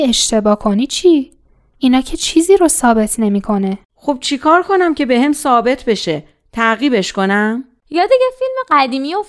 اشتباه کنی چی اینا که چیزی رو ثابت نمیکنه خب چیکار کنم که به هم ثابت بشه تعقیبش کنم یاد یه فیلم قدیمی